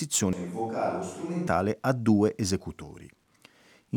composizione vocale o strumentale a due esecutori. In